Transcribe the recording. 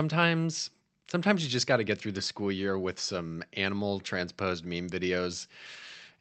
sometimes sometimes you just got to get through the school year with some animal transposed meme videos